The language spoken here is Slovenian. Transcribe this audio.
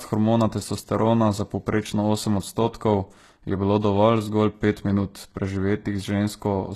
hormona testosterona za povprečno osem odstotkov je bilo dovolj zgolj pet minut, preživetih z žensko